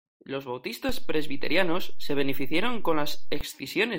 Los bautistas presbiterianos se beneficiaron con las escisiones